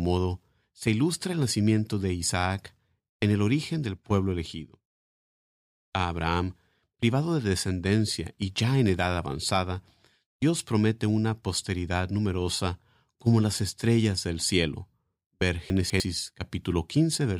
modo, se ilustra el nacimiento de Isaac en el origen del pueblo elegido. A Abraham, privado de descendencia y ya en edad avanzada, Dios promete una posteridad numerosa como las estrellas del cielo. Ver Génesis capítulo 15,